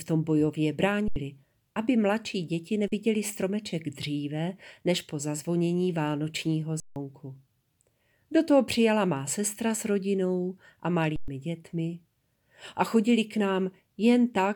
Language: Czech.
v tom bojově bránili, aby mladší děti neviděli stromeček dříve než po zazvonění vánočního zvonku. Do toho přijala má sestra s rodinou a malými dětmi a chodili k nám jen tak